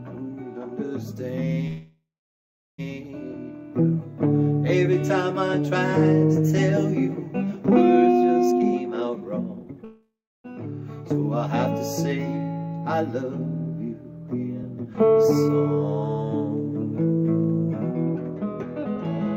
understand Every time I try to tell you Words just came out wrong So i have to say I love you in song